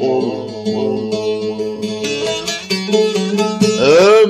olma